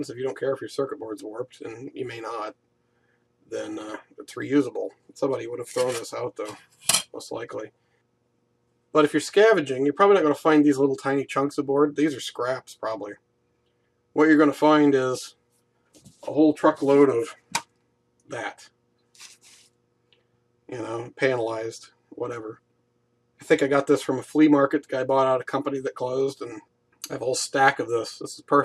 If you don't care if your circuit board's warped, and you may not, then uh, it's reusable. Somebody would have thrown this out, though, most likely. But if you're scavenging, you're probably not going to find these little tiny chunks of board. These are scraps, probably. What you're going to find is a whole truckload of that. You know, panelized, whatever. I think I got this from a flea market. The guy bought out a company that closed, and I have a whole stack of this. This is